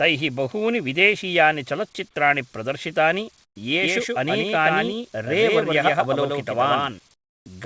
तैः बहूनि विदेशीयानि चलच्चित्राणि प्रदर्शितानि, येषु अनेकानि रे वर्यः अवलोकितवान्,